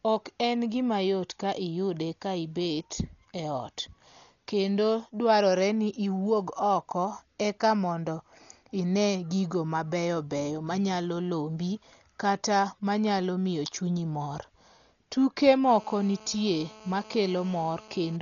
ok en gima yot ka iyude ka ibet e ot. Kendo dwarore ni iwuog oko eka mondo ine gigo mabeyo beyo manyalo lombi kata manyalo miyo chunyi mor. Tuke moko nitie makelo mor kendo